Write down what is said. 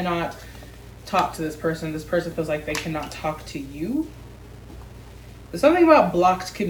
cannot talk to this person. This person feels like they cannot talk to you. There's something about blocked